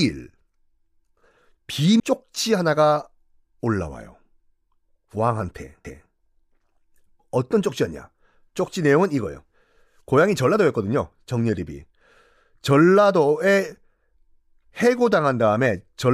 2일 비밀 쪽지 하나가 올라와요. 왕한테. 어떤 쪽지였냐? 쪽지 내용은 이거예요. 고향이 전라도였거든요. 정렬입이. 전라도에 해고당한 다음에